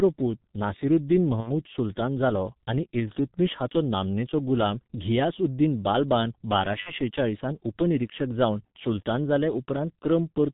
पूत नासिरुद्दीन महमूद सुलतान जालो आनी इल्तुत्मिश हाचो नामनेचो गुलाम घियास उद्दीन बाल्बान बाराशें शेचाळिसांत उपनिरीक्षक जावन सुलतान जाले उपरांतच क्रम परतून